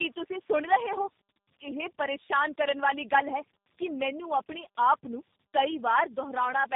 ਕੀ ਤੁਸੀਂ ਸੁਣ ਰਹੇ ਹੋ? ਇਹ ਪਰੇਸ਼ਾਨ ਕਰਨ ਵਾਲੀ ਗੱਲ ਹੈ ਕੀ ਮੈਨੂੰ ਆਪਣੇ ਆਪ ਨੂੰ ਕਈ ਵਾਰ ਦੁਹਰਾਉਣਾ